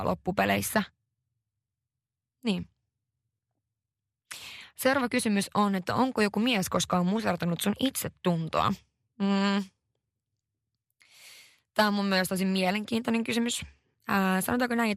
loppupeleissä. Niin. Seuraava kysymys on, että onko joku mies koskaan musertanut sun itsetuntoa? Mm. Tämä on mun mielestä tosi mielenkiintoinen kysymys. Ää, sanotaanko näin,